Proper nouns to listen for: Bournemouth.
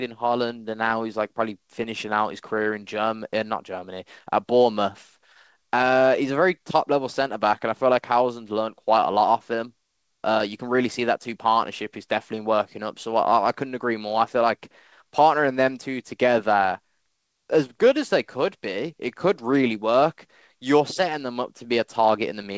in Holland, and now he's like probably finishing out his career in Germany, uh, not Germany, at Bournemouth. Uh, he's a very top level centre back, and I feel like Howland's learned quite a lot off him. Uh, you can really see that two partnership is definitely working up. So I, I couldn't agree more. I feel like partnering them two together, as good as they could be, it could really work. You're setting them up to be a target in the